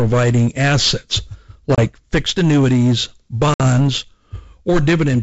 providing assets like fixed annuities, bonds, or dividend